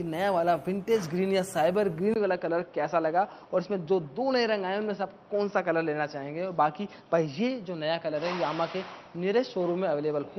नया वाला vintage green या साइबर ग्रीन वाला कलर कैसा लगा और इसमें जो दो नए रंग आए उनमें से आप कौन सा कलर लेना चाहेंगे और बाकी भाई ये जो नया कलर है यामा के नियरेस्ट शोरूम में अवेलेबल हो चुका